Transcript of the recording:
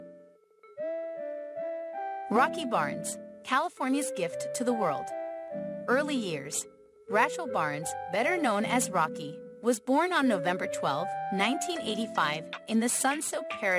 Rocky Barnes, California's gift to the world. Early years. Rachel Barnes, better known as Rocky, was born on November 12, 1985, in the sun-soaked